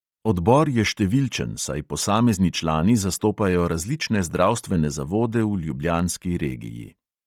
Odbor je številčen, saj posamezni člani zastopajo različne zdravstvene zavode v ljubljanski regiji.